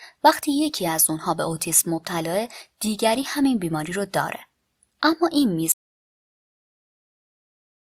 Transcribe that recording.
وقتی یکی از اونها به اوتیسم مبتلاه دیگری همین بیماری رو داره. اما این میزان